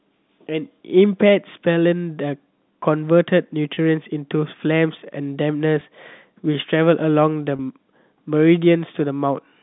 an impaired spleen the convert nutrients into phlegm and dampness which travel along the meridians to the mouth